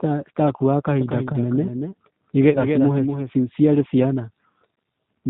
citakuaga kahinda kanene, nĩgetha cimũhe ciciare ciana.